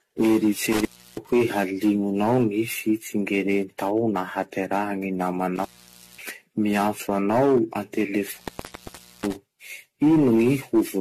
Eritsereto hoe halignonao gny fitsingerentaona nahataerahan'ny namanao. Miantso anao antelefony Ino gny